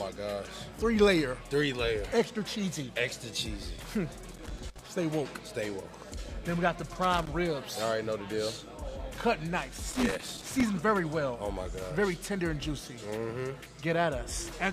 my gosh. Three layer. Three layer. Extra cheesy. Extra cheesy. Stay woke. Stay woke. Then we got the prime ribs. I already know the deal. Cut nice. Seasoned, yes. Seasoned very well. Oh my God. Very tender and juicy. Mm-hmm. Get at us.